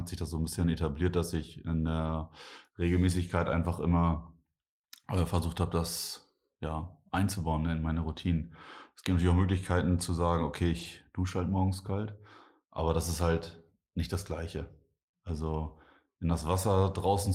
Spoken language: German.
sich das so ein bisschen etabliert, dass ich in der Regelmäßigkeit einfach immer äh, versucht habe, das ja einzubauen in meine Routinen. Es gibt natürlich auch Möglichkeiten zu sagen, okay, ich dusche halt morgens kalt, aber das ist halt nicht das Gleiche. Also in das Wasser draußen